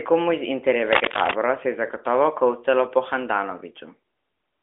Marsikomu iz Interjevega tabora se je zagotovo kolcalo po Handanoviću ...